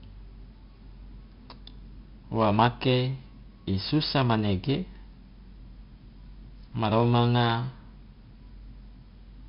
wa make i susah manega ma romanga